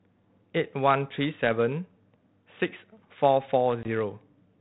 eight one three seven six four four zero